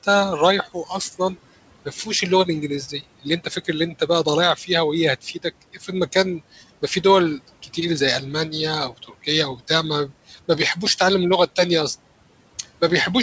رايحه اصلا ما فيهوش اللغه الانجليزيه اللي انت فاكر اللي انت بقى ضايع فيها وهي هتفيدك افرض مكان ما في دول كتير زي المانيا او تركيا او بتاع ما, ما بيحبوش يتعلم اللغه التانيه اصلا ما بيحبوش